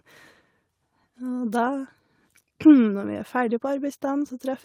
Og da, når vi er ferdig på arbeidsdagen, så treffes